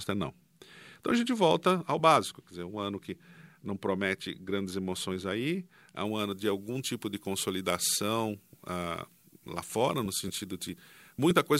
é não. Então a gente volta ao básico, quer dizer, um ano que não promete grandes emoções aí, é um ano de algum tipo de consolidação ah, lá fora, no sentido de muita coisa